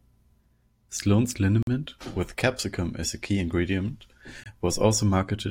Sloan's liniment, with capsicum as a key ingredient, was also marketed